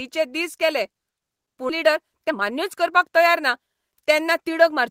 दीस केले, पूण लीडर तें मान्यूच करपाक तयार ना तेन्ना तिडक